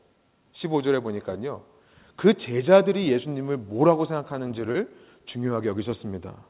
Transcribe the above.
15절에 보니까요. 그 제자들이 예수님을 뭐라고 생각하는지를 중요하게 여기셨습니다.